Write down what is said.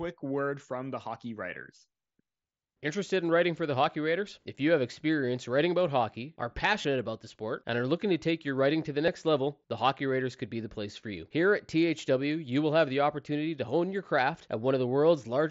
quick word from the hockey writers. Interested in writing for the Hockey Writers? If you have experience writing about hockey, are passionate about the sport, and are looking to take your writing to the next level, the Hockey Writers could be the place for you. Here at THW, you will have the opportunity to hone your craft at one of the world's largest